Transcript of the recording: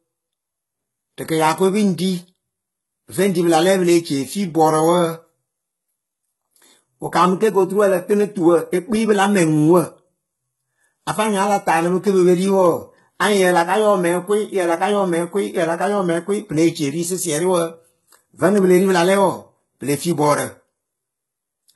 rɨ kɨyaakɨwe pɨŋ ri. Pɨ feŋ ri pɨ la lɛ pɨ leh ce fi bɔɔrǝ wǝǝ. Wɨ kaamɨ ke koturu ǝ lǝ tɨnɨ tuwǝ ekpi pɨla mɛŋ ŋuŋwǝ A faŋ nya a la taanɨ pɨ kɨ pɨ pe ri wɔɔ, anyɩ yǝ la ka yɔ mɛŋ kwɩ yǝ la ka yɔ mɛŋ kwɩ yǝ la ka yɔ mɛŋ kwɩ pɨ le ce ri sɩsɩɛrɩ wǝǝ. Vǝnɨŋ pɨ le ri pɨla lɛ wɔɔ, pɨ le fi bɔɔrǝ.